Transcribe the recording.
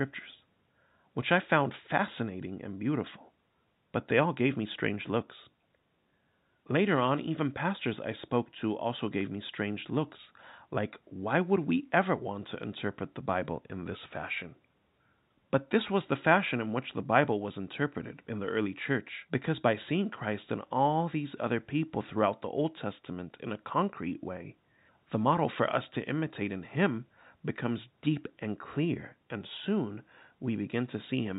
scriptures, which I found fascinating and beautiful, but they all gave me strange looks. Later on, even pastors I spoke to also gave me strange looks, like, why would we ever want to interpret the Bible in this fashion? But this was the fashion in which the Bible was interpreted in the early church, because by seeing Christ and all these other people throughout the Old Testament in a concrete way, the model for us to imitate in Him becomes deep and clear, and soon we begin to see Him